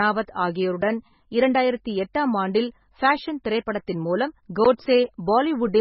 ரனாவத் ஆகியோருடன் இரண்டாயிரத்தி எட்டாம் ஆண்டில் ஃபேஷன் திரைப்படத்தின் மூலம் கோட்சே பாலிவுட்டில்